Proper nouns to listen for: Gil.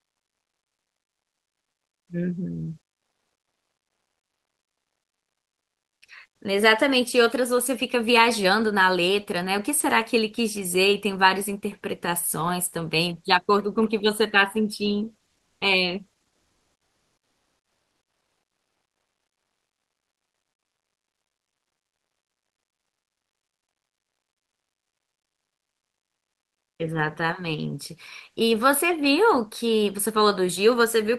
Uhum. Exatamente. E outras você fica viajando na letra, né? O que será que ele quis dizer? E tem várias interpretações também, de acordo com o que você está sentindo. É, exatamente. E você viu que, você falou do Gil, você viu